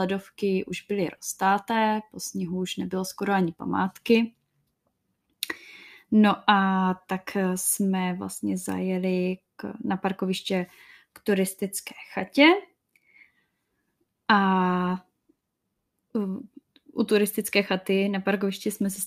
ledovky už byly roztáté, po sněhu už nebylo skoro ani památky. No a tak eh, jsme vlastně zajeli k, na parkoviště k turistické chatě a eh, u turistické chaty na parkovišti jsme